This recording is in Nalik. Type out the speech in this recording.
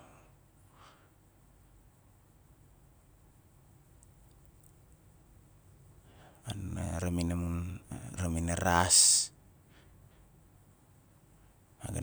ramin a raas ma ga